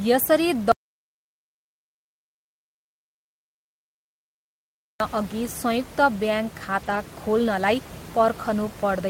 यसरी गर्नअघि संयुक्त ब्याङ्क खाता खोल्नलाई पर्खनु पर्दैन।